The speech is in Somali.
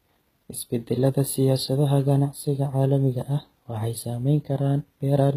Isbeddellada siyaasadaha ganacsiga caalamiga ah waxay saamayn karaan beeralayda.